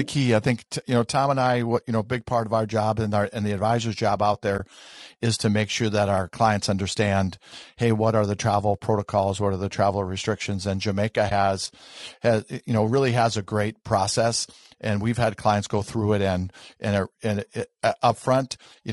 key. I think t- you know Tom and I, what you know, big part of our job and our and the advisor's job out there is to make sure that our clients understand, hey, what are the travel protocols, what are the travel restrictions, and Jamaica has, has you know, really has a great process, and we've had clients go through it and and it, and it, uh, up front, you